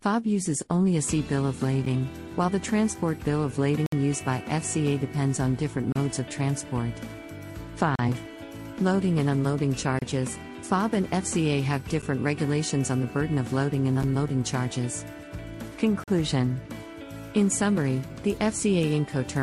FOB uses only a sea bill of lading, while the transport bill of lading used by FCA depends on different modes of transport. 5. Loading and unloading charges FOB and FCA have different regulations on the burden of loading and unloading charges. Conclusion In summary, the FCA Incoterm